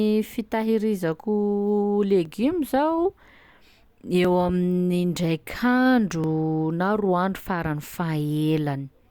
fitahirizako legioma zao eo amin'indraiky handro na roa andro faran'ny fahaelany.